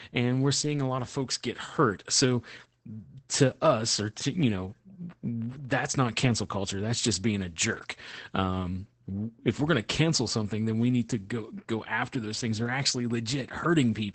and we're seeing a lot of folks get hurt so to us or to you know that's not cancel culture that's just being a jerk um, if we're going to cancel something, then we need to go go after those things. They're actually legit hurting people,